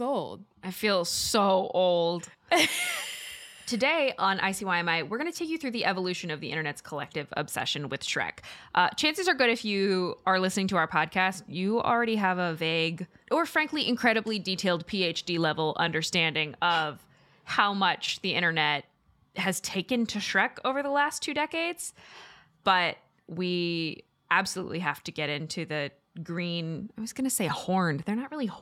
old. I feel so old. Today on ICYMI, we're going to take you through the evolution of the internet's collective obsession with Shrek. Uh, chances are good if you are listening to our podcast, you already have a vague or, frankly, incredibly detailed PhD level understanding of how much the internet has taken to Shrek over the last two decades. But we absolutely have to get into the green. I was going to say horned. They're not really